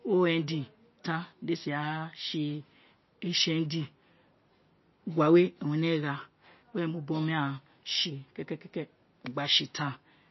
ond tan, di ee si ra se hno, wa we ene gha, were mo bi oma ghan se kekeke aghan gba se tan